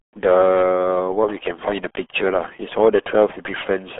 the what we can find in the picture lah it's all the twelve difference